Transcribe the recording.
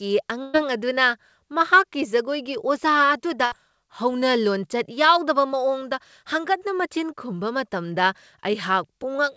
ꯑꯉꯥꯡ ꯑꯗꯨꯅ ꯃꯍꯥꯛꯀꯤ ꯖꯒꯣꯏꯒꯤ ꯑꯣꯖꯥ ꯑꯗꯨꯗ ꯍꯧꯅ ꯂꯣꯟꯆꯠ ꯌꯥꯎꯗꯕ ꯃꯑꯣꯡꯗ ꯍꯪꯒꯠꯅ ꯃꯆꯤꯟ ꯈꯨꯝꯕ ꯃꯇꯝꯗ ꯑꯩꯍꯥꯛ ꯄꯨꯡꯉꯛ